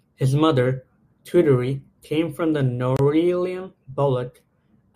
His mother, Tooterrie, came from the Nourailum bulluk